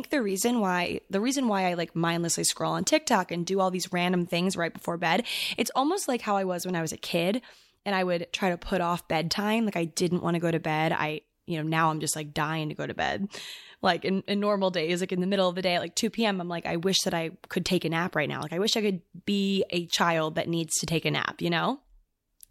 the reason why the reason why I like mindlessly scroll on TikTok and do all these random things right before bed, it's almost like how I was when I was a kid and I would try to put off bedtime. Like I didn't want to go to bed. I you know, now I'm just like dying to go to bed. Like in, in normal days, like in the middle of the day at like 2 p.m., I'm like, I wish that I could take a nap right now. Like I wish I could be a child that needs to take a nap, you know?